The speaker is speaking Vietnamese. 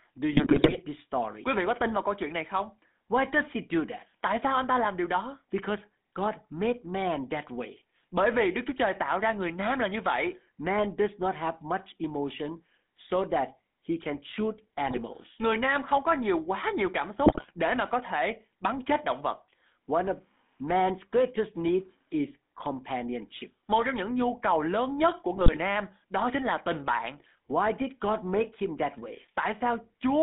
Do you believe this story? Quý vị có tin vào câu chuyện này không? Why does he do that? Tại sao anh ta làm điều đó? Because God made man that way. Bởi vì Đức Chúa Trời tạo ra người nam là như vậy. Man does not have much emotion so that he can shoot animals. Người nam không có nhiều quá nhiều cảm xúc để mà có thể bắn chết động vật. One of man's greatest needs is companionship. Một trong những nhu cầu lớn nhất của người nam đó chính là tình bạn. Why did God make him that way? Tại sao Chúa